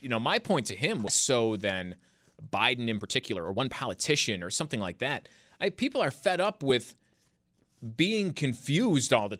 you know, my point to him so than Biden in particular or one politician or something like that. I, people are fed up with being confused all the